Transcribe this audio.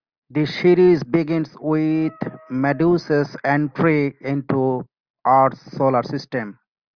The series begins with Medusa's entry into Earth's solar system.